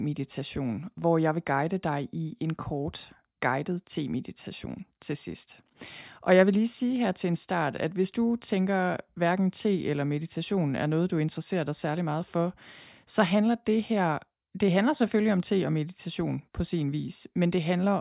te-meditation, hvor jeg vil guide dig i en kort guided te-meditation til sidst. Og jeg vil lige sige her til en start, at hvis du tænker, hverken te eller meditation er noget, du interesserer dig særlig meget for, så handler det her, det handler selvfølgelig om te og meditation på sin vis, men det handler